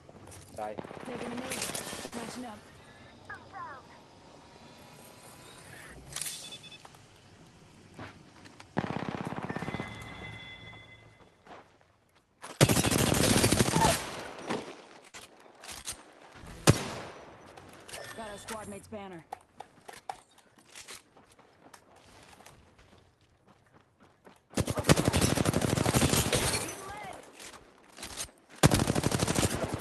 gonna make. Matching up. Got a squad mate's banner.